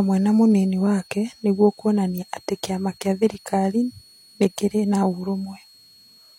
hamwe na mũnini wake ,nĩguo kuonania atĩ kĩama kĩa thirikari nĩ kĩrĩ na ũrũmwe.